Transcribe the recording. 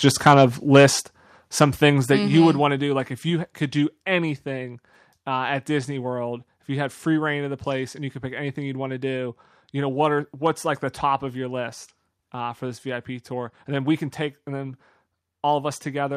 just kind of list some things that mm-hmm. you would mm-hmm. want to do. Like if you could do anything uh, at Disney World, if you had free rein of the place and you could pick anything you'd want to do, you know what are what's like the top of your list uh, for this VIP tour, and then we can take and then all of us together